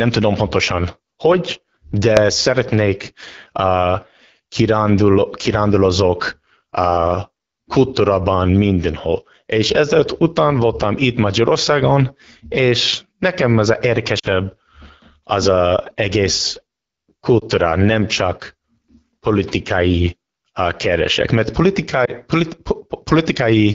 Nem tudom pontosan, hogy, de szeretnék uh, kirándul, kirándulozók uh, kultúrában mindenhol. És ezért után voltam itt Magyarországon, és nekem az érdekesebb az a egész kultúra, nem csak politikai uh, keresek. Mert politikai, polit, po, politikai